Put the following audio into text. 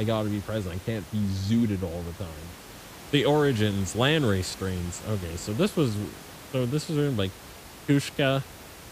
I gotta be present. I can't be zooted all the time. The origins, land race strains. Okay, so this was, so this was written by Kushka.